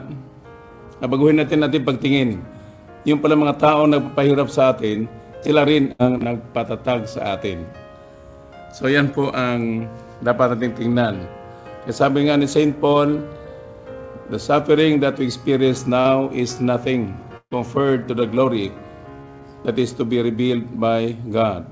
nabaguhin natin natin pagtingin. Yung pala mga tao na nagpapahirap sa atin, sila rin ang nagpatatag sa atin. So yan po ang dapat nating tingnan. Kaya sabi nga ni St. Paul, The suffering that we experience now is nothing compared to the glory that is to be revealed by God.